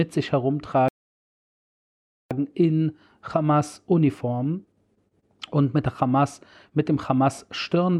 sich herumtragen in Hamas-Uniformen und mit Hamas, mit dem Hamas-Stirnband